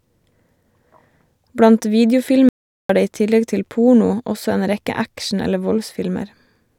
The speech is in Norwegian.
Blant videofilmene var det i tillegg til porno, også en rekke action- eller voldsfilmer.